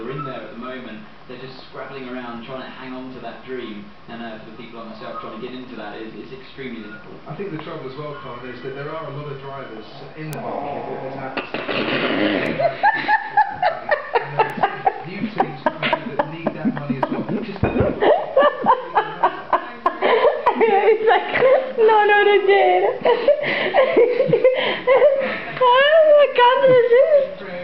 are in there at the moment, they're just scrabbling around trying to hang on to that dream. And uh, for people like myself trying to get into that is, it's extremely difficult. I think the trouble as well, Carl, is that there are a lot of drivers in the market that have God this is.